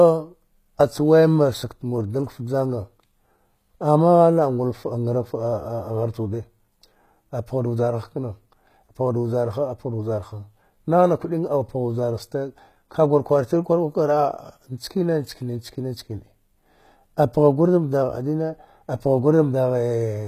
a cha wai murt sag ta mul daig fta janga ama ghaina pgha wuɗ bjarha kna pgha wud vjarha a pgha wud wajaraha natin a kuɗin au pagh wujar ste ka gur kwal tri kwar kwa kwara nchine nchine nchkine-nchikin apgha gur dam gagh adine apgha gur dam daghe